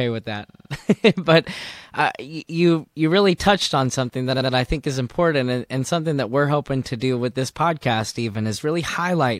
with that. but uh, you you really touched on something that I think is important, and, and, something that we're hoping to do with this podcast even is really highlight